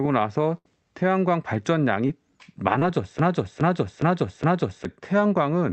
나서 태양광 발전량이 많아졌어요. 태양광은